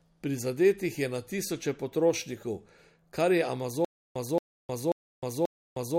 Prizadetih je na tisoče potrošnikov, kar je Amazonu